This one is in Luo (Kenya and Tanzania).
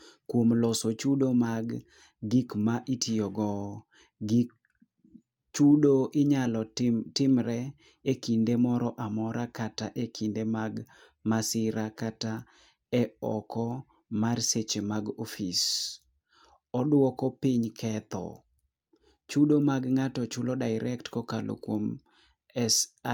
kuom loso chudo mag gik maitiyogo. Gik chudo inyalo tim timre ekinde moro amora kata e kinde mag masira kata e oko mar seche mag ofis. Oduoko piny ketho. Chudo mag ng'ato chulo direct kokalo